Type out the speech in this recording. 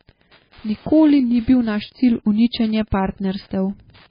Nikoli ni bil naš cilj uničenje partnerstev.